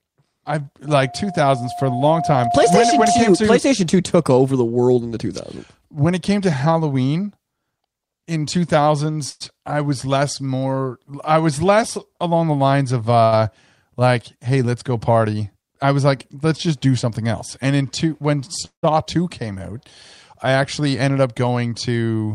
I like 2000s for a long time. PlayStation when, when 2 to, PlayStation 2 took over the world in the 2000s. When it came to Halloween in 2000s, I was less more I was less along the lines of uh like hey, let's go party I was like, let's just do something else. And in two, when Saw Two came out, I actually ended up going to